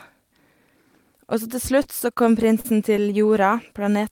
Og så til slutt så kom prinsen til jorda, planeten